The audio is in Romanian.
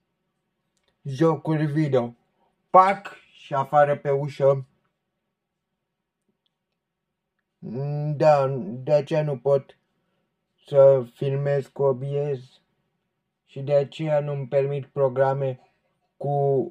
jocuri video. Pac și afară pe ușă. Mm, da, de ce nu pot? să filmez cu OBS și de aceea nu-mi permit programe cu